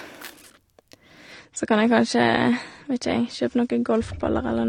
Så kan jeg kanskje, vet ikke, jeg, kjøpe noe golfballer eller